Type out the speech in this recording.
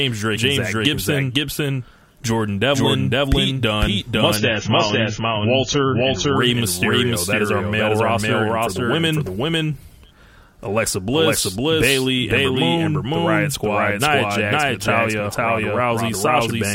James Drake and Zack Gibson, Jordan Devlin, Pete Dunne, Mustache Mountain, Walter, and Rey Mysterio. That is our male roster. And for the women, Alexa Bliss, Bayley, Ember Moon, the Riot Squad, Nia Jax, Natalya, Ronda Rousey, Sasha Banks,